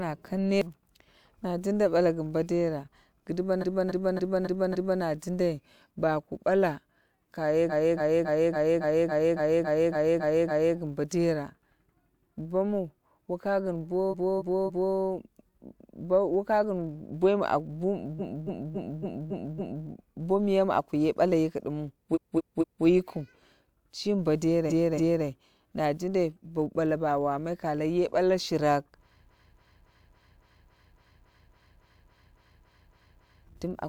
na kang net na jinda ɓala gin bo dera. Ki duwa na jinda baku ɓala ku ye gin bo dera babamu woka gin waka gin bo miya mu a ku ye ɓala yiki dimiu, woi yikiu, shimi ɓo derai najindai bo ɓala bo wamai, ka lau ye bala shirak dim a